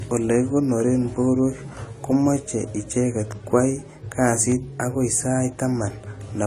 olekikonore borwek komeche icheket kwai. kasit akoi sai taman